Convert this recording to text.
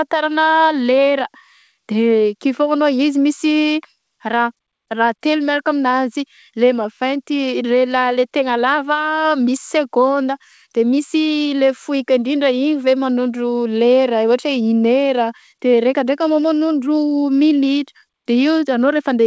amantaragna lera de akeo foagna anao izy misy ra- ra- raha telo miaraka aminanjy le maventy le raha le tegna lava misy segônda de misy le foika ndrindra igny le manondro lera ôhatra hoe une heure a de ny araika ndraika manondro minitra de io anao rehefa andeha